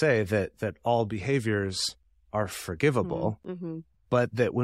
say that, that all behaviors are forgivable, mm-hmm. mm-hmm. but that when